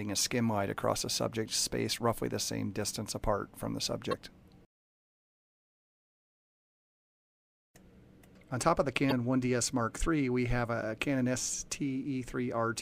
a skim light across a subject space roughly the same distance apart from the subject. On top of the Canon 1DS Mark III, we have a Canon STE3RT